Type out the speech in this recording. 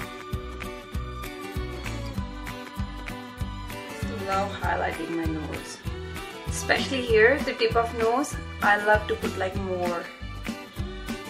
love highlighting my nose especially here the tip of nose I love to put like more